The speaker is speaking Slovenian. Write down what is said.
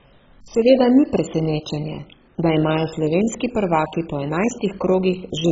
Seveda ni presenečenje, da imajo slovenski prvaki po enajstih krogih že